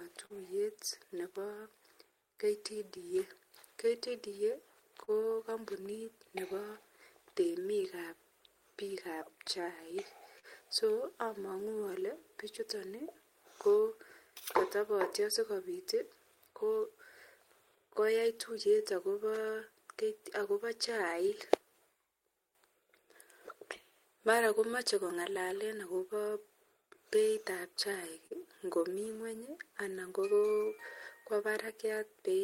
tuiyet Nebo ktda ktda ko kampunit Nebo temik ab bik ab chaik amangu Kole bichuton ko katabatyo sikobit koyai tuiyet akobo chaik ako mara Mae kongalale akobo Beit ab chaik ngomii ngweny anan ngomii Barak Beit